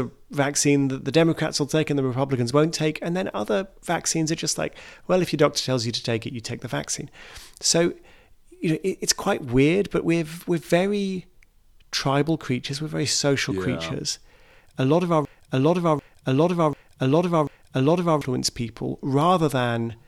a vaccine that the Democrats will take and the Republicans won't take, and then other vaccines are just like, well, if your doctor tells you to take it, you take the vaccine. So, you know, it, it's quite weird, but we're we're very tribal creatures. We're very social yeah. creatures a lot of our influence people rather than